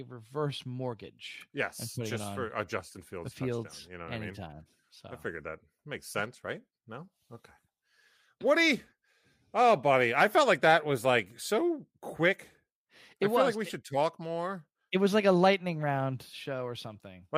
reverse mortgage. Yes, just for a Justin Fields. Fields, you know what anytime, I mean? So. I figured that makes sense, right? No, okay. Woody, Oh, buddy, I felt like that was like so quick. It I was like we should talk more. It was like a lightning round show or something.